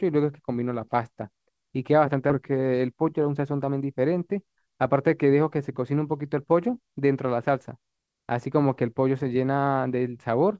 y luego es que combino la pasta. Y queda bastante porque el pollo era un sazón también diferente. Aparte que dejo que se cocine un poquito el pollo dentro de la salsa. Así como que el pollo se llena del sabor,